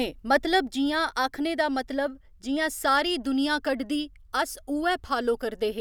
मतलब जियां आखने दा मतलब जियां सारी दुनियां कढदी अस उ'ऐ फालो करदे